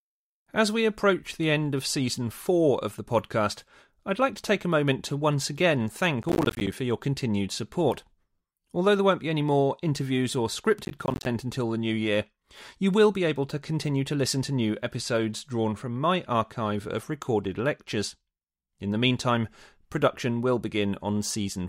As we approach the end of season four of the podcast, I'd like to take a moment to once again thank all of you for your continued support. Although there won't be any more interviews or scripted content until the new year, you will be able to continue to listen to new episodes drawn from my archive of recorded lectures. In the meantime, production will begin on season